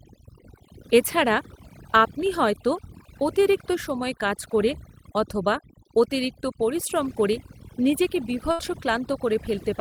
এ ছাড়া, আপনি হয়তো অতিরিক্ত সময় কাজ করে অথবা অতিরিক্ত পরিশ্রম করে নিজেকে বীভৎস ক্লান্ত করে ফেলতে